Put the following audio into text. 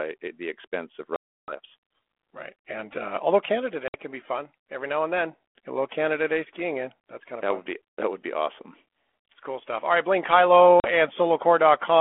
eh, the expense of running lifts. Right. And uh, although Canada Day can be fun every now and then, a little Canada Day skiing in, that's kind of that fun. would be that would be awesome. It's cool stuff. All right, Blaine Kyllo and solocore.com.